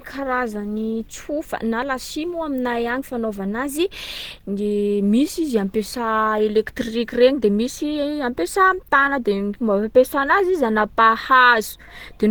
karazany tsofa, na la scie moa aminay agny fanaova anazy, de misy izy ampesà elektriky regny. De misy ampesà am'tàna. De ny fomba fampesà anazy, izy anapaha hazo. De